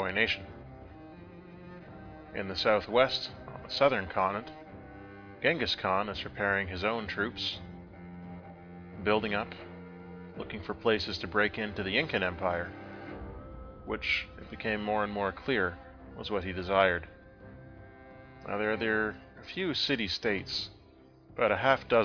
nation. In the southwest, on the southern continent, Genghis Khan is preparing his own troops, building up, looking for places to break into the Incan Empire, which, it became more and more clear, was what he desired. Now, there, there are a few city states, about a half